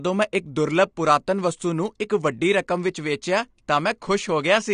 ਜਦੋਂ ਮੈਂ ਇੱਕ ਦੁਰਲੱਭ ਪੁਰਾਤਨ ਵਸਤੂ ਨੂੰ ਇਕ ਵੱਡੀ ਰਕਮ ਵਿਚ ਵੇਚਿਆ ਤਾਂ ਮੈਂ ਖੁਸ਼ ਹੋ ਗਿਆ